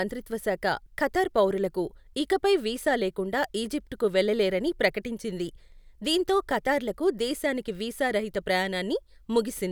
మంత్రిత్వ శాఖ ఖతార్ పౌరులు ఇకపై వీసా లేకుండా ఈజిప్ట్కు వెళ్లలేరని ప్రకటించింది, దీంతో ఖతార్లకు దేశానికి వీసా రహిత ప్రయాణాన్ని ముగిసింది.